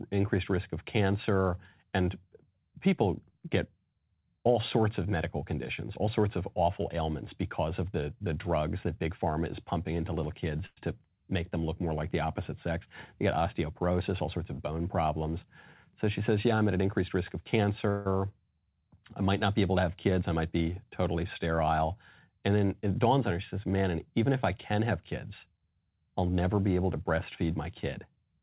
increased risk of cancer. And people get all sorts of medical conditions, all sorts of awful ailments because of the, the drugs that Big Pharma is pumping into little kids to make them look more like the opposite sex. They get osteoporosis, all sorts of bone problems. So she says, Yeah, I'm at an increased risk of cancer. I might not be able to have kids. I might be totally sterile. And then it dawns on her, she says, Man, and even if I can have kids, I'll never be able to breastfeed my kid